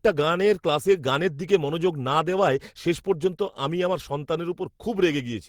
গানের ক্লাসে গানের দিকে মনোযোগ না দেওয়ায় শেষ পর্যন্ত আমি আমার সন্তানের উপর খুব রেগে গিয়েছিলাম।